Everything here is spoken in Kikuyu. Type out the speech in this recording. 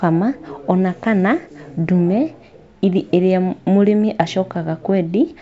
gũkama onakana ndume ĩrĩa mũrĩmi acokaga kwendi